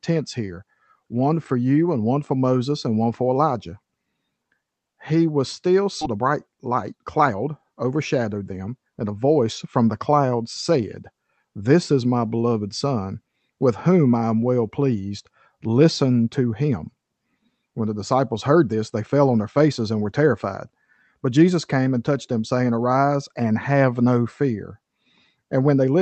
tents here one for you, and one for Moses, and one for Elijah. He was still a bright light cloud overshadowed them, and a voice from the cloud said, This is my beloved Son, with whom I am well pleased. Listen to him. When the disciples heard this, they fell on their faces and were terrified. But Jesus came and touched them, saying, Arise and have no fear. And when they